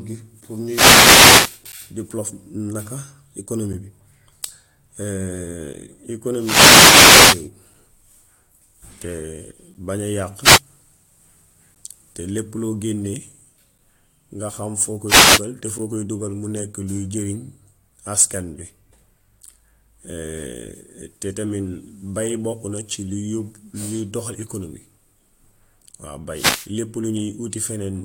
gi pôur ñu yokku deepl of naka economy bi. Economy moom mooydoxal réew, te bañ a yàq, te lépp loo génnee nga xam foo koy dugal, te foo koy dugal mu nekk luy jëriñaskan bi. Te tamit bay bokk na ci liy liy doxal economy. Waaw bay. Lépp lu ñuy uti feneen